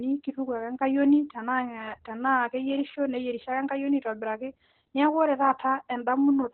keituku ake. inkayiok tenaa keiyierisho neyierisho ake enkayioni aitobiraki ore taata emdamunoto